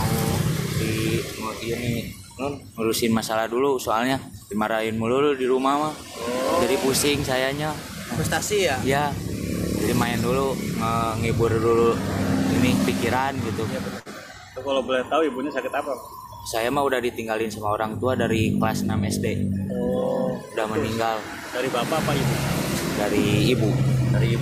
di mau ini nun ngurusin masalah dulu soalnya dimarahin mulu di rumah mah oh. jadi pusing sayanya frustasi ya ya jadi main dulu ngibur dulu ini pikiran gitu ya, kalau boleh tahu ibunya sakit apa saya mah udah ditinggalin sama orang tua dari kelas 6 SD oh udah terus. meninggal dari bapak apa ibu dari ibu dari ibu